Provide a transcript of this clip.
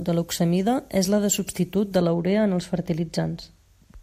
de l'oxamida és la de substitut de la urea en els fertilitzants.